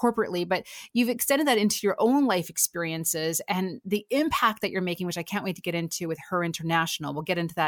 corporately, but you've extended that into your own life experiences and the impact that you're making, which I can't wait to get into with Her International. We'll get into that